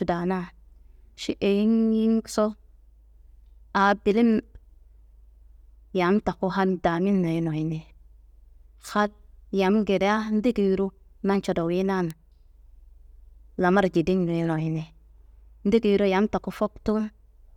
daana ši eyiyingiso a bilin yam taku hal daminnaye noyini, hal yam gedea ndegeyiro nanca doyinan lamar jedinnaye noyini, ndegeyiro yam taku foktuwun.